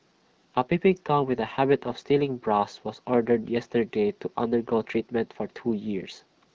A peeping Tom with A habit of stealing bras was ordered yesterday to undergo treatment for two years